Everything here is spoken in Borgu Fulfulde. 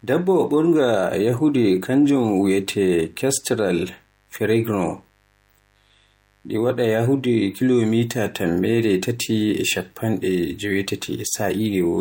Dabbawa ɓurnga yahude kanjum wi'ete kestral peregreno ɗi waɗa yahude kilomitare tammere goo e chappanɗe jewetati e sa'are